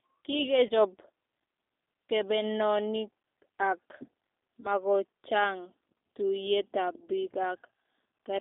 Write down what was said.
Kikechob kebenonik ak makochang tuiyet ab bik ak